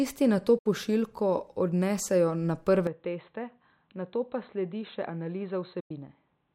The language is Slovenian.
nato pošiljko odnesejo na prve teste, nato pa sledi še analiza vsebine.